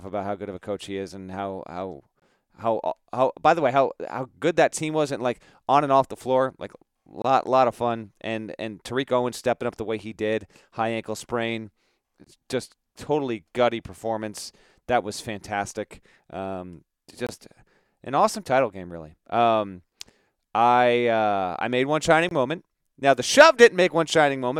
about how good of a coach he is and how how how uh, how by the way how how good that team was and like on and off the floor like lot lot of fun and and Tariq Owens stepping up the way he did high ankle sprain just totally gutty performance that was fantastic. Um, just an awesome title game, really. Um, I uh, I made one shining moment. Now the shove didn't make one shining moment,